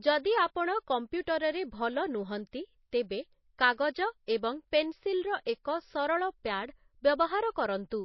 ଯଦି ଆପଣ କମ୍ପ୍ୟୁଟରରେ ଭଲ ନୁହଁନ୍ତି ତେବେ କାଗଜ ଏବଂ ପେନସିଲର ଏକ ସରଳ ପ୍ୟାଡ୍ ବ୍ୟବହାର କରନ୍ତୁ ।